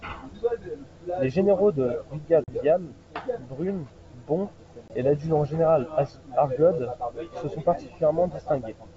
Les généraux de brigade Vial, Brune, Bon, et l'adjudant-général Argod se sont particulièrement distingués.